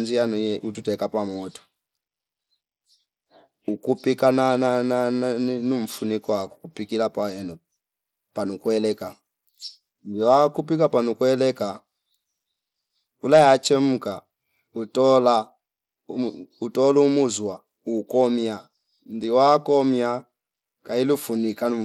manzi anio huu tutaeka pamoto ukupika na- na- na- naninu mfunikiwa wa kukupikie gila paweno palu kueleka diwa kupika panu kueleka kula yachemka utola umu utulomu muzwa ukomia ndiwa komia kaili funika lu